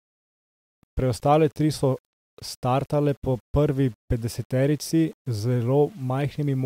Preostale tri so startale po prvi petdeseterici, z zelo majhnimi